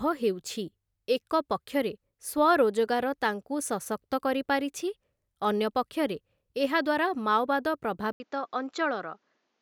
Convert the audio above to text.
ହେଉଛି, ଏକପକ୍ଷରେ ସ୍ୱରୋଜଗାର ତାଙ୍କୁ ସଶକ୍ତ କରିପାରିଛି, ଅନ୍ୟପକ୍ଷରେ ଏହାଦ୍ୱାରା ମାଓବାଦ ପ୍ରଭାବିତ ଅଂଚଳର